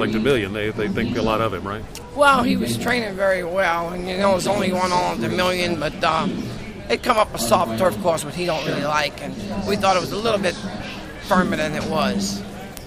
Arlington Million. They they think a lot of him, right? Well, he was training very well, and you know, it's only one on the million, but. Um, it come up a soft turf course, which he don't really like, and we thought it was a little bit firmer than it was